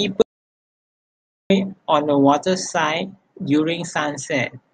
people canoe on the waterside during sunset.